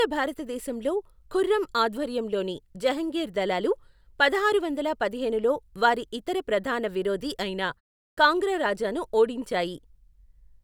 భారతదేశంలో, ఖుర్రం ఆధ్వర్యంలోని జహంగీర్ దళాలు, పదహారు వందల పదిహేనులో వారి ఇతర ప్రధాన విరోధి అయిన కాంగ్రా రాజాను ఓడించాయి.